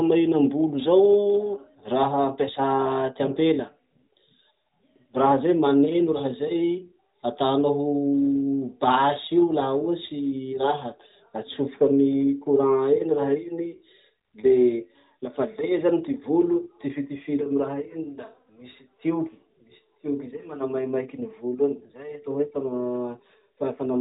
Fanamainam-bolo zao: raha fampiasà ty ampela. Raha zay maneno raha zay atanao ho basy io laha ohatsy raha, atsofoky amy ny courant eny raha iny, le lafa le zany ty volo, tifitifiry amy raha iny la misy tioky zay manamaimaiky ny volo iny. Zay atao hoe fama- fa